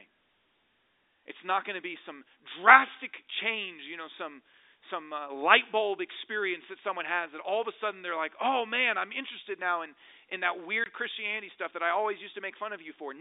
It's not going to be some drastic change, you know, some some uh, light bulb experience that someone has that all of a sudden they're like, oh man, I'm interested now in, in that weird Christianity stuff that I always used to make fun of you for.